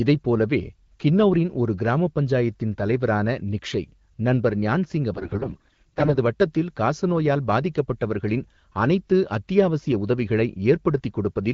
இதைப் போலவே கின்னௌரின் ஒரு கிராமப் பஞ்சாயத்தின் தலைவரான நிக்ஷய் நண்பர் ஞான் சிங் அவர்களும், தனது வட்டத்தில் காசநோயால் பாதிக்கப்பட்டவர்களின் அனைத்து அத்தியாவசிய உதவிகளை ஏற்படுத்திக் கொடுப்பதில்